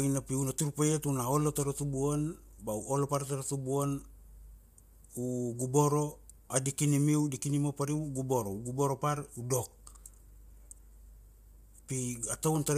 boina pi una tur paia tuna. Avana tara tubuan, ba u olo par tara tubuan, u guboro, a di kinimiu. Di kinimiu, di kinim vapariu, u guboro. U guboro par, u dok. Pi a taun tarai